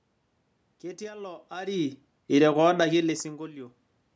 ketialo ari eirekoodaki elesingolio